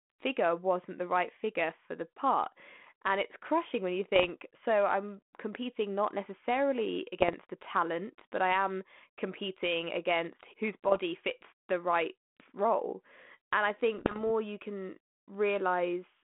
figure wasn't the right figure for the part. And it's crushing when you think, so I'm competing not necessarily against the talent, but I am competing against whose body fits the right role. And I think the more you can realize